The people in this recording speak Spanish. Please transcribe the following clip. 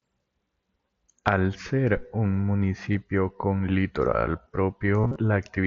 Al ser un municipio con litoral propio la